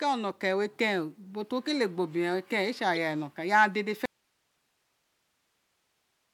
ọnọkẹrẹn wé kẹrẹn ubo ti wo kele gba onobiren keren éè sé re nokan aghan dede